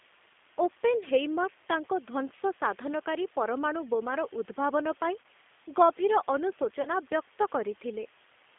Oppenheimer ତାଙ୍କ ଧ୍ଵଂସ ସାଧନକାରୀ ପରମାଣୁ ବୋମାର ଉଦ୍ଭାବନ ପାଇଁ ଗଭୀର ଅନୁଶୋଚନା ବ୍ୟକ୍ତ କରିଥିଲେ।